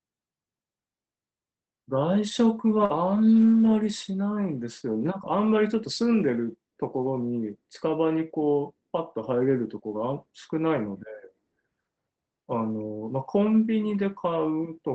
外食はあんまりしないんですよ。なんかあんまりちょっと住んでるところに、近場にこう、パッと入れるとこが少ないので、あの、まあ、コンビニで買うと